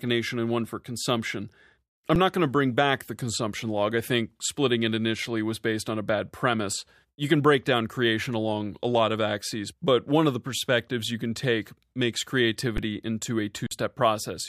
machination and one for consumption. I'm not going to bring back the consumption log. I think splitting it initially was based on a bad premise. You can break down creation along a lot of axes, but one of the perspectives you can take makes creativity into a two step process.